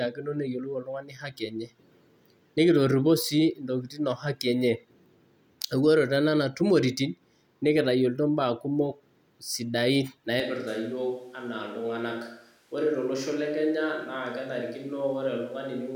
keishaakino neyiolou oltungani haki enye Neeku ore. tenena tumorotin nikitayolo. mbaa kumok naipirta iyiook anaa iltunganak. ore tolosho le Kenya kenarikino anaa oltungani, ningoru